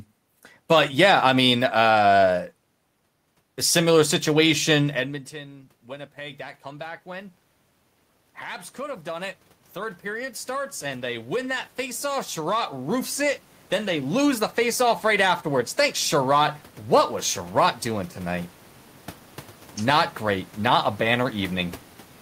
but yeah, I mean, uh, similar situation, Edmonton, Winnipeg, that comeback win. Habs could have done it. Third period starts and they win that faceoff. Chiarot roofs it. Then they lose the faceoff right afterwards. Thanks, Chiarot. What was Chiarot doing tonight? Not great. Not a banner evening